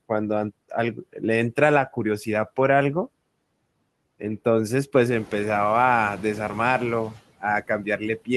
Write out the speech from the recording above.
cuando an- algo- le entra la curiosidad por algo, Entonces, pues empezaba a desarmarlo, a cambiarle